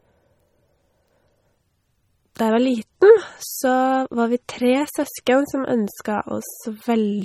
Da jeg var liten så var vi tre søsken som ønsket oss veldig